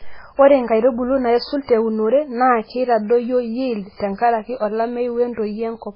ore inkaitubulu naisul teunore naa keitadoyio yield te nkaraki olameyu we ntoyiiei enkop